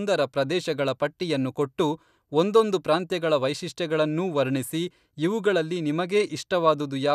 ಸುಂದರ ಪ್ರದೇಶಗಳ ಪಟ್ಟಿಯನ್ನು ಕೊಟ್ಟು ಒಂದೊಂದು ಪ್ರಾಂತ್ಯಗಳ ವೈಶಿಷ್ಟ್ಯಗಳನ್ನೂ ವರ್ಣಿಸಿ ಇವುಗಳಲ್ಲಿ ನಿಮಗೇ ಇಷ್ಟವಾದುದುಯಾವುದೆಂದು